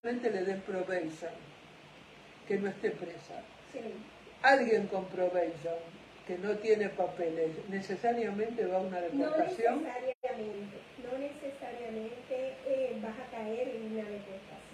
le den probation, que no esté presa. Alguien con probation, que no tiene papeles, ¿necesariamente va a una deportación? No necesariamente, no necesariamente eh, vas a caer en una deportación.